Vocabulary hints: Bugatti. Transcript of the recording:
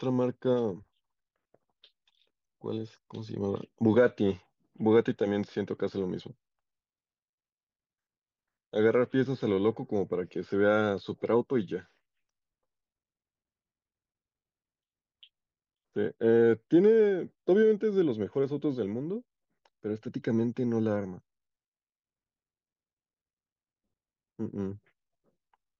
otra marca. ¿Cuál es? ¿Cómo se llamaba? Bugatti. Bugatti también siento que hace lo mismo. Agarrar piezas a lo loco como para que se vea super auto y ya. Sí, eh, tiene, obviamente es de los mejores autos del mundo, pero estéticamente no la arma. Mm, mm.